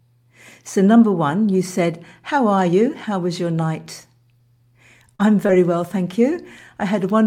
So, number one, you said, How are you? How was your night? I'm very well, thank you. I had a